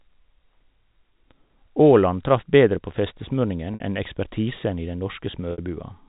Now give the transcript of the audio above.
Aaland traff bedre på festesmurningen enn ekspertisen i den norske smørebua.